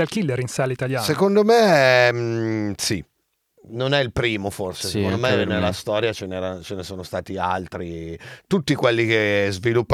killer in cell italiano secondo me mh, mm, sì non è il primo forse, sì, secondo me nella me. Eh. storia ce, ce, ne sono stati altri, tutti quelli che sviluppano